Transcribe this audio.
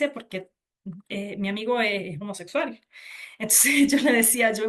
porque eh, mi amigo es, es homosexual. Entonces yo le decía, yo